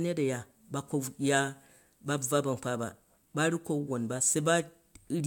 ba̱nyet a̱ya ba bvwa ba̱n kpa ba, ba ru kpa̱ wwon ba se ba